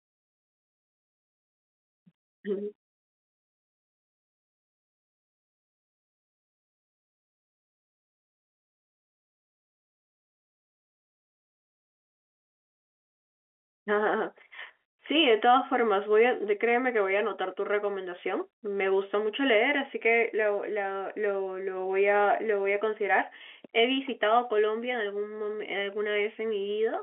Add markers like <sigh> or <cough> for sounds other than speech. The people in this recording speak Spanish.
<laughs> Sí, de todas formas, voy a, de- créeme que voy a anotar tu recomendación. Me gusta mucho leer, así que lo, la- lo, lo voy a, lo voy a considerar. He visitado Colombia en algún momen- en alguna vez en mi vida,